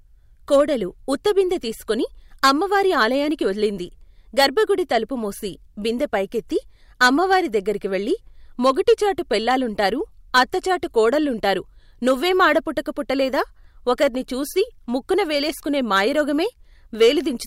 కోడలు, ఉత్తబిందె తీసుకుని, అమ్మవారి ఆలయానికి వెళ్ళింది, గర్భగుడి తలుపు మూసి, బిందె పైకెత్తి, అమ్మవారి దగ్గరికి వెళ్ళి, మొగుటిచాటు పెళ్ళాలుంటారు, అత్తచాటు కోడళ్లుంటారు, నువ్వేం ఆడపుట్టక పుట్టలేదా, ఒకర్ని చూసి, ముక్కున వేలేసుకునే మాయరోగమే, వేలు